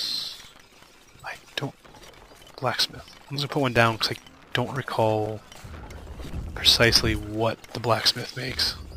I don't... Blacksmith. I'm just gonna put one down because I don't recall precisely what the blacksmith makes.